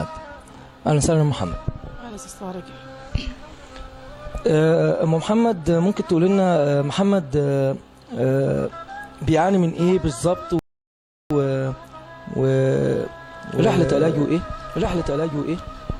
اهلا وسهلا محمد اهلا استاذ طارق آه، ام محمد ممكن تقول لنا آه، محمد آه، بيعاني من ايه بالظبط و ورحله علاجه ايه